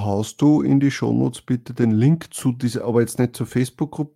haust du in die Shownotes bitte den Link zu dieser, aber jetzt nicht zur Facebook-Gruppe